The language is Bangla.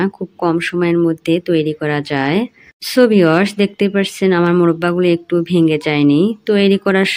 খুব কম সময়ের মধ্যে তৈরি করা যায় সো ভিওর্স দেখতে পাচ্ছেন আমার মুরব্বাগুলি একটু ভেঙে যায়নি তৈরি করার